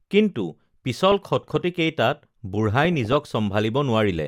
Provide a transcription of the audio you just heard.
কিন্তু পিচল খটখটী কেইটাত বুঢ়াই নিজক চম্ভালিব নোৱাৰিলে